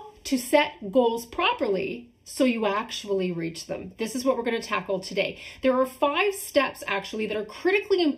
to set goals properly so you actually reach them. This is what we're going to tackle today. There are five steps actually that are critically